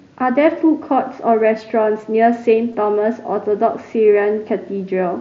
are there food courts or restaurants near Saint Thomas Orthodox Syrian Cathedral